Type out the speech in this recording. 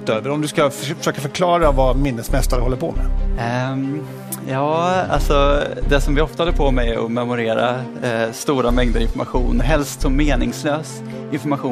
över om du ska försöka förklara vad minnesmästare håller på med? Um, ja, alltså det som vi ofta håller på med är att memorera eh, stora mängder information, helst så meningslös information